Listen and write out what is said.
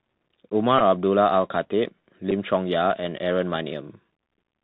Umar Abdullah Al Khatib Lim Chong Yah and Aaron Maniam